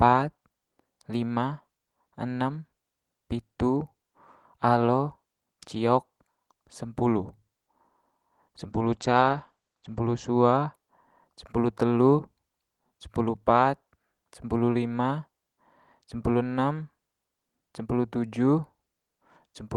pat lima enem pitu ali ciok sempulu. Sempulu ca cempulu sua cempulu telu cempulu pat cempulu lima cempulu enem cempulu tuju cempulu